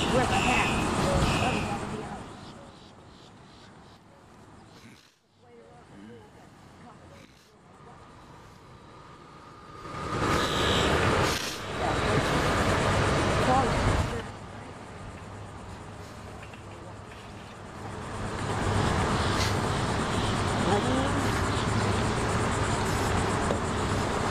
go the hat. Everybody be